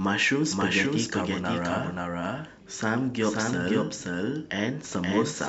Mushroom Spaghetti Carbonara Samgyeopsal and